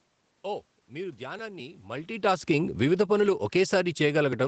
ఓ మీరు ధ్యానాన్ని multitasking వివిధ పనులు ఒకే సారి చేయగలగడం